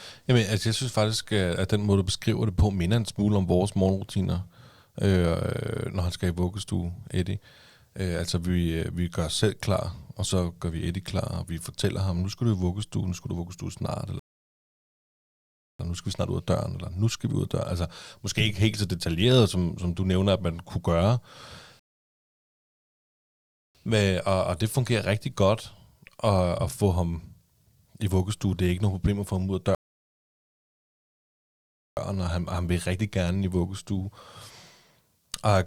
Jamen, altså, jeg synes faktisk, øh, at den måde, du beskriver det på, minder en smule om vores morgenrutiner, øh, når han skal i vuggestue, Eddie. Øh, altså, vi, øh, vi gør selv klar, og så gør vi Eddie klar, og vi fortæller ham, nu skal du i vuggestue, nu skal du i vuggestue snart, eller nu skal vi snart ud af døren, eller nu skal vi ud af døren. Altså, måske ikke helt så detaljeret, som, som du nævner, at man kunne gøre, men, og, og det fungerer rigtig godt at, at få ham i vuggestue. Det er ikke nogen at for ham ud af døren, og han, han vil rigtig gerne i vuggestue. Og er